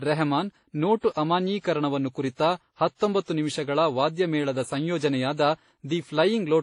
ರೆಹಮಾನ್, ನೋಟು ಅಮಾನ್ಯೀಕರಣವನ್ನು ಕುರಿತ, ಹತ್ತೊಂಬತ್ತು ನಿಮಿಷಗಳ ವಾದ್ಯಮೇಳದ ಸಂಯೋಜನೆಯಾದ, ದಿ ಫ್ಲೈಯಿಂಗ್